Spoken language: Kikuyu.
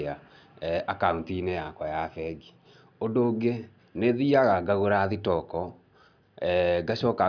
akaunti-inĩ yakwa ya bengi, ũndũ ũngĩ, nĩ thiaga ngagũra thitoko ngacoka